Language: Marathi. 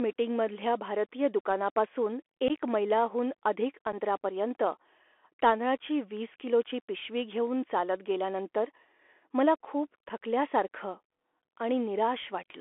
मीटिंगमधल्या भारतीय दुकानापासून एक मैलाहून अधिक अंतरापर्यंत तांदळाची वीस किलोची पिशवी घेऊन चालत गेल्यानंतर मला खूप थकल्यासारखं आणि निराश वाटलं.